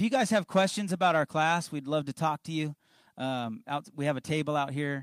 you guys have questions about our class, we'd love to talk to you. Um, out, we have a table out here,